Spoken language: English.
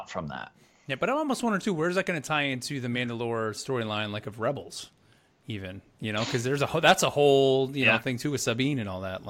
from that. Yeah, but I'm almost wondering too, where is that going to tie into the Mandalore storyline, like of Rebels, even you know, because there's a whole, that's a whole you yeah. know thing too with Sabine and all that.